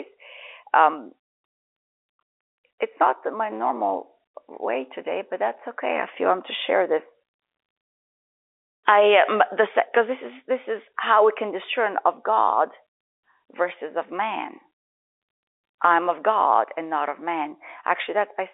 Um, it's not my normal way today, but that's okay. I feel I'm to share this. I, um, the, cause this is, this is how we can discern of God versus of man. I'm of God and not of man. Actually, that's, I